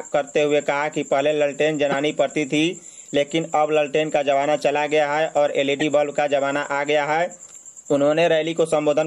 करते हुए कहा कि पहले ललटेन जनानी पड़ती थी लेकिन अब ललटेन का जमाना चला गया है और एलईडी बल्ब का जमाना आ गया है उन्होंने रैली को संबोधन